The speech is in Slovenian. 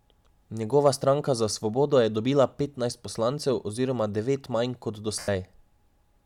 Njegova Stranka za svobodo je dobila petnajst poslancev oziroma devet manj kot doslej.